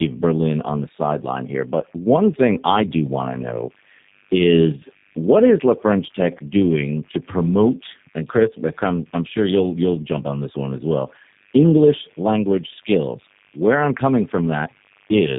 leave Berlin on the sideline here. But one thing I do want to know is what is La French Tech doing to promote? And Chris, I'm, I'm sure you'll you'll jump on this one as well. English language skills where I'm coming from that is